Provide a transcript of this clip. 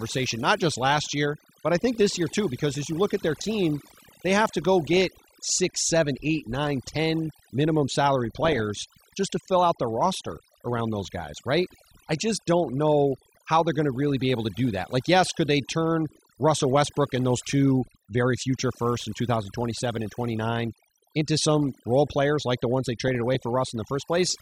conversation. Not just last year, but I think this year too, because as you look at their team, they have to go get six, seven, eight, nine, ten minimum salary players just to fill out the roster around those guys, right? I just don't know how they're going to really be able to do that. Like, yes, could they turn Russell Westbrook and those two very future firsts in 2027 and 29 into some role players like the ones they traded away for Russ in the first place?